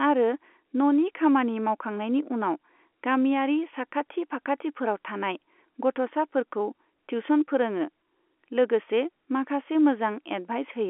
आरो न'नि खामानि मावखांनायनि उनाव गामियारि साखाथि फाखाथिफोराव थानाय गथ'साफोरखौ टिउसन फोरोङो, लोगोसे माखासे मोजां एदभाइस होयो।